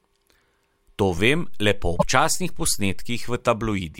To vem le po občasnih posnetkih v tabloidih.